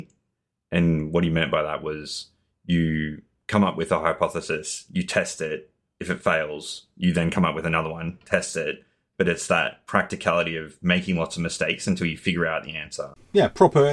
And what he meant by that was you come up with a hypothesis, you test it. If it fails, you then come up with another one, test it. But it's that practicality of making lots of mistakes until you figure out the answer. Yeah, proper